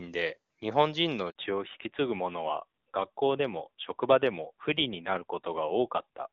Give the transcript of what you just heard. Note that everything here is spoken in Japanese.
ンで、日本人の血を引き継ぐものは、学校でも、職場でも、不利になることが多かった